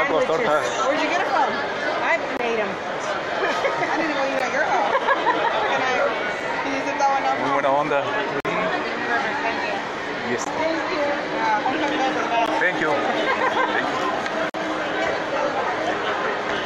tacos, tortas. you I them. I know your buena onda. Yes. Este. Thank uh, Thank you. Thank you.